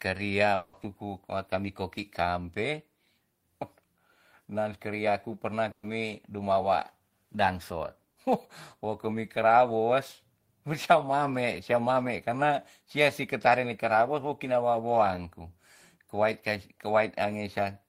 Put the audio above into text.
keria waktu ku kami koki kampe naan keria ku perna kemi dumawa dangsot. hu wo kemi kerawos we sia mame- sia mame karena sia si ketare ni kerawos wo kina wawoan ku kowait kes kowait ange sia